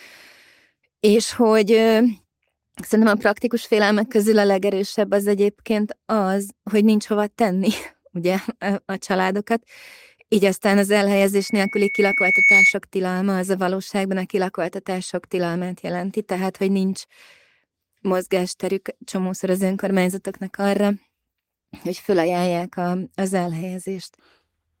és hogy Szerintem a praktikus félelmek közül a legerősebb az egyébként az, hogy nincs hova tenni ugye a családokat, így aztán az elhelyezés nélküli kilakoltatások tilalma az a valóságban a kilakoltatások tilalmát jelenti, tehát hogy nincs mozgásterük csomószor az önkormányzatoknak arra, hogy fölajánlják a, az elhelyezést.